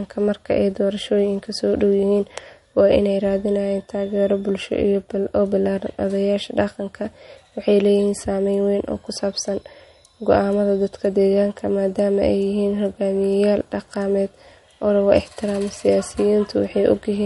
marka ay doorashooyinku soo dhow yihiin waa in ay raadinayaan taageero bulsho oo ballaaran. Odayaasha dhaqanka waxay leeyihiin saameyn weyn oo ku saabsan go’aamada dadka deegaanka maadaama ay yihiin hoggaamiyeyaal dhaqameed oo lagu ixtiraamo. Siyaasiyiintu waxay ogyihiin